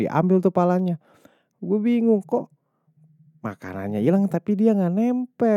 diambil tuh palanya gue bingung kok, makanannya hilang tapi dia gak nempel